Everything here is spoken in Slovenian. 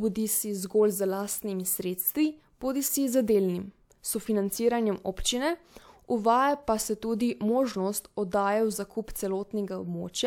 bodisi zgolj z lastnimi sredstvi bodisi z delnim sofinanciranjem občine, uvaja pa se tudi možnost oddaje v zakup celotnega območja